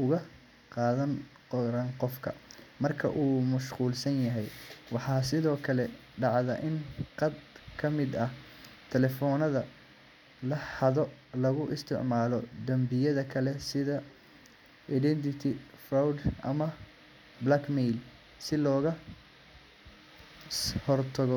uga qaadaan qofka marka uu mashquulsan yahay. Waxaa sidoo kale dhacda in qaar ka mid ah telefoonada la xado lagu isticmaalo dembiyo kale sida identity fraud ama blackmail. Si looga hortago